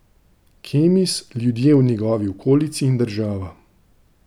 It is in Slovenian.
Kemis, ljudje v njegovi okolici in država.